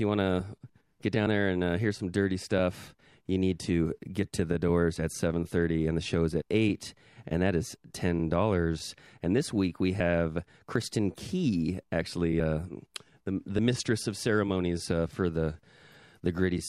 you want to get down there and uh, hear some dirty stuff, you need to get to the doors at 7.30 and the show's at 8 and that is $10 and this week we have Kristin Key actually uh, the the mistress of ceremonies uh, for the the gritty